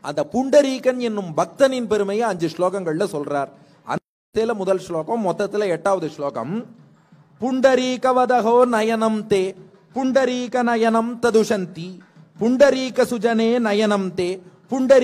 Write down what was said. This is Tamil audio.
அந்த புண்டரீகன் என்னும் பக்தனின் பெருமையை அஞ்சு ஸ்லோகங்களில் சொல்கிறார் அந்த முதல் ஸ்லோகம் மொத்தத்தில் எட்டாவது ஸ்லோகம் புண்டரீகவதகோ நயனம் தே புண்டரீக நயனம் ததுஷந்தி புண்டரீக சுஜனே நயனம் தே புண்டரீக